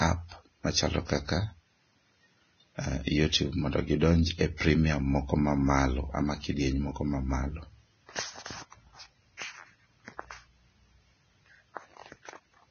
app machalo kaka youtube mondo gi donj e premium moko mamalo ama kidieny moko mamalo